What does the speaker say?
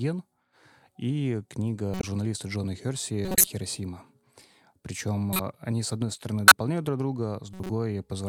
ген» и книга журналиста Джона Херси «Хиросима». Причем они, с одной стороны, дополняют друг друга, с другой